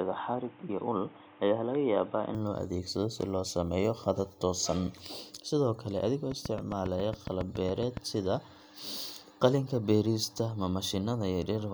sida xarig iyo ul ayaa laga yaabaa in loo adeegsado si loo sameeyo khadad toosan. Sidoo kale, adigoo isticmaalaya qalab beereed sida qalinka beerista ama mashiinnada yaryar,